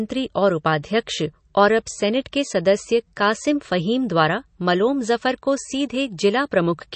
मंत्री और उपाध्यक्ष और अब सीनेट के सदस्य कासिम फहीम द्वारा मलोम ज़फर को सीधे जिला प्रमुख